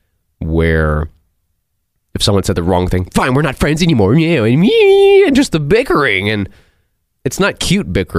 where if someone said the wrong thing, fine, we're not friends anymore. Yeah, and just the bickering. And it's not cute bickering,